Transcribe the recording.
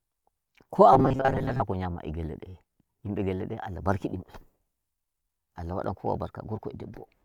ko a moyejo a rellata ko nyamata e gelle de. Yimbe gelle de Allah barkidini be Allah wadan kowa barka gorko e debbo